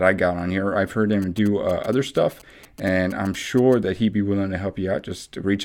I got on here. I've heard him do uh, other stuff, and I'm sure that he'd be willing to help you out. Just reach